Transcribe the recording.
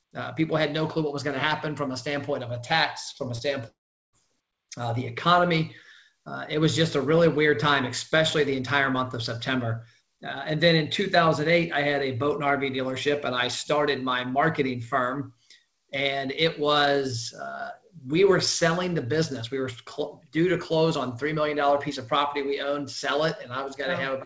Uh, people had no clue what was going to happen from a standpoint of attacks, from a standpoint uh, the economy. Uh, it was just a really weird time, especially the entire month of September. Uh, and then in 2008, I had a boat and RV dealership and I started my marketing firm. And it was, uh, we were selling the business. We were cl- due to close on $3 million piece of property we owned, sell it. And I was going to have a